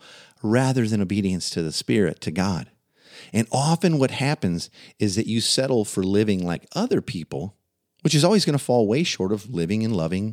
rather than obedience to the Spirit, to God. And often what happens is that you settle for living like other people, which is always going to fall way short of living and loving